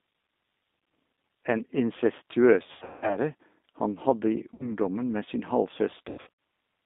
En incestuøs affære han hadde i ungdommen med sin halvsøster.